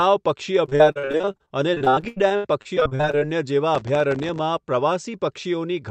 તળાવ પક્ષી અભયારણ્ય અને નાગી ડેમ પક્ષી અભયારણ્ય જેવા અભયારણ્યમાં પ્રવાસી પક્ષીઓની